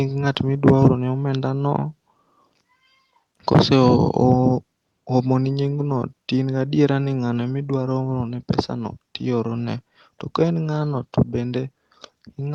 nying ng'atmiduaorone omendano. Koseomoni nyingno tingadiera ni ng'ano emiduaoroorone pesa no tiorone to ka en ng'ano to bende